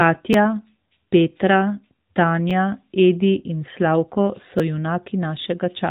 Katja, Petra, Tanja, Edi in Slavko so junaki našega